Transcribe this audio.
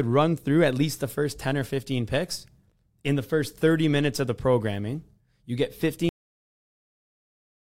run through at least the first 10 or 15 picks in the first 30 minutes of the programming. You get 15